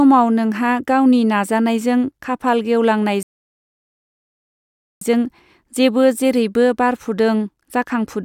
समाव नोंहा गावनि नाजानायजों खाफाल गेवलां नायजों जेबो जेरैबो बारफुदों जाखांफुदों.